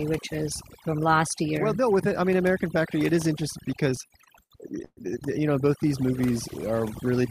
which is from last year. Well, no, with it, I mean American Factory, it is interesting because uh, you know both these movies are really